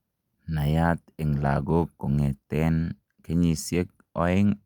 Naiyaat eng' lagok kong'eteten kenyisiek oeng'